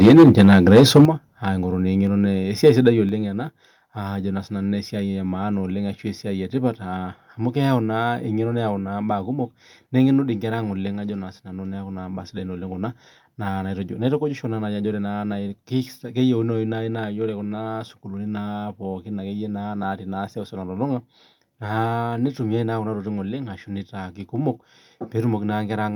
ene egira aisuma esiai sidai ena oleng na esiai emaana amu keyau eng'eno neyau mbaa kumok nengenu naa Nkera ang oleng neeku mbaa sidan Kuna naitukujisho naaji Ajo keyieunoi naaji naa ore Kuna sukuulini natii seuseu pookin naitumiai Kuna tokitin oleng ashu nitai kumok pee etumoki enkera ang